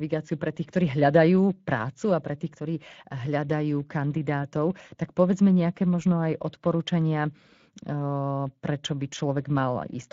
navigáciu pre tých, ktorí hľadajú prácu a pre tých, ktorí hľadajú kandidátov. Tak povedzme nejaké možno aj odporúčania prečo by človek mal ísť